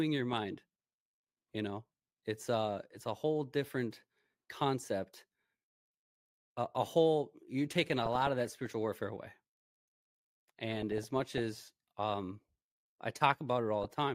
your mind, you know, it's uh it's a whole different concept a, a whole you're taking a lot of that spiritual warfare away. And as much as um, I talk about it all the time,